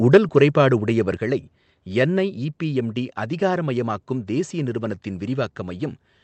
உடல் குறைபாடு உடையவர்களை என்ஐஈபிஎம்டி அதிகாரமயமாக்கும் தேசிய நிறுவனத்தின் விரிவாக்க மையம்